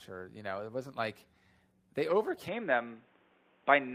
or you know it wasn't like they overcame them by not